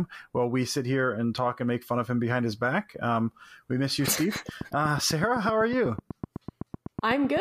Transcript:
while we sit here and talk and make fun of him behind his back. Um, we miss you, Steve. Uh, Sarah, how are you? I'm good.